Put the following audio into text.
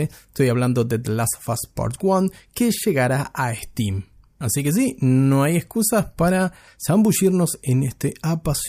estoy hablando de The Last of Us Part 1, que llegará a Steam. Así que sí, no hay excusas para zambullirnos en este